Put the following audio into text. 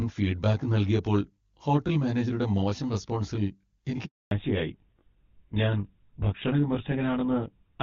Feedback നൽകിയപ്പോൾ hotel മാനേജരുടെ മോശം റെസ്പൊൺസിൽ എനിക്ക് നിരാശയായി. ഞാൻ ഭക്ഷണ വിമർശകനാണെന്ന്